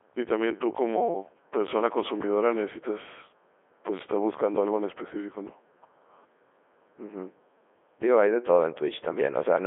Y también tú como persona consumidora necesitas pues estar buscando algo en específico, ¿no? Digo, hay de todo en Twitch también. O sea, no,